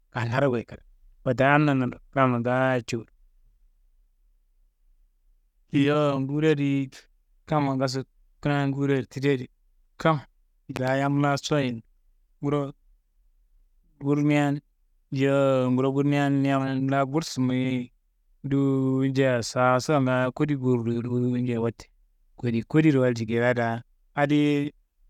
anaaro goyo kada. Wote adi nangando, kamma ngaayo cuwu. Yowo nguri adi, kamma ngaaso kuna nguri adi tidi adi kam daa yam laa soyin nguro burnian, yowo nguro burnian yamma laa gursu mayiyei dowo nja saaso ngaayo kodi boro dowuyi dowo nja, wote kodi, kodiro walji geyiwa daa, adiye